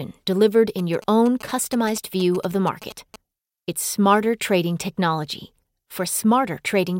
delivered in your own customized view of the market. It's smarter trading technology for smarter trading